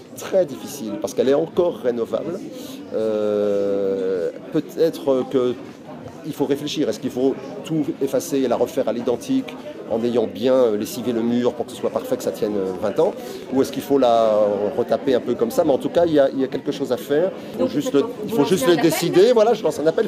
très difficile parce qu'elle est encore rénovable. Euh, peut-être que il faut réfléchir. Est-ce qu'il faut tout effacer et la refaire à l'identique en ayant bien euh, lessivé le mur pour que ce soit parfait, que ça tienne 20 euh, ans Ou est-ce qu'il faut la euh, retaper un peu comme ça Mais en tout cas, il y a, quelque chose à faire. il faut juste le décider. voilà, je lance un appel, il